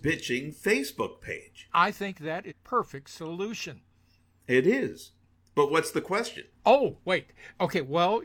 bitching Facebook page. I think that perfect solution. It is. But what's the question? Oh, wait. Okay. Well,